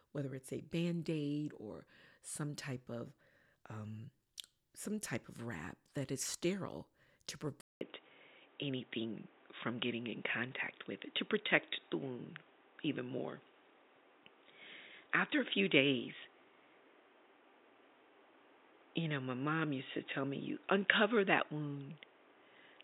whether it's a band aid or some type of um, some type of wrap that is sterile to prevent anything from getting in contact with it to protect the wound even more. After a few days, you know, my mom used to tell me, you uncover that wound